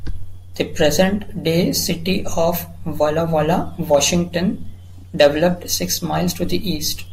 The present-day city of Walla Walla, Washington developed six miles to the east.